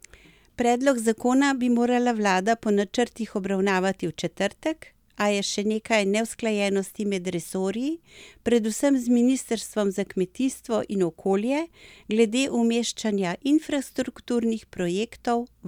Predlog zakona bi morala vlada po načrtih obravnavati v četrtek, a je še nekaj neusklajenosti med resorji, predvsem z ministrstvom za kmetijstvo in okolje glede umeščanja infrastrukturnih projektov